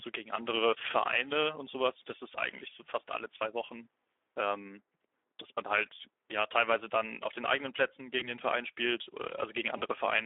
so gegen andere Vereine und sowas. Das ist eigentlich so fast alle zwei Wochen, ähm, dass man halt ja teilweise dann auf den eigenen Plätzen gegen den Verein spielt, äh, also gegen andere Vereine